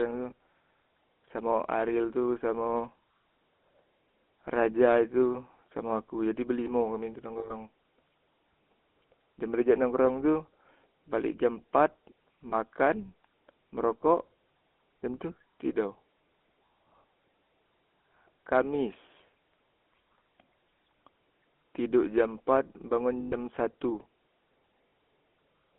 kadang tu samo aril tu samo raja tu samo aku jadi be limo kami tu nongkrong dem balek jak nongkrong tu balek jam empat makan, merokok dem tu tido, kamis tidok jam empat bangon jam satu,